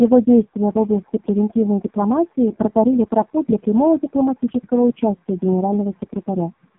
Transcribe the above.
Его действия в области превентивной дипломатии проторили тропу для прямого дипломатического участия Генерального секретаря.